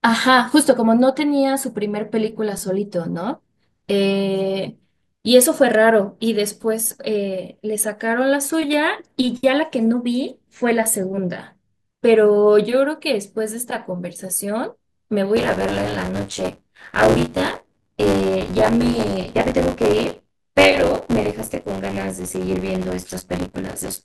Ajá, justo como no tenía su primer película solito, ¿no? Eh, y eso fue raro. Y después eh, le sacaron la suya y ya la que no vi fue la segunda. Pero yo creo que después de esta conversación me voy a ir a verla en la noche. Ahorita eh, ya me, ya me tengo que ir, pero me dejaste con ganas de seguir viendo estas películas de